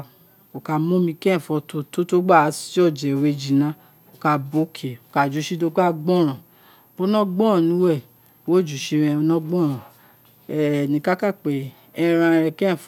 wo ka mu omi kerenfo ti oto ri wo gba sē ojẹ jino woka bo ke iwo ka jusi do ka gbọron di oka gbọrọn ni uwe mo jusi rẹn ono gboron eren rẹ keren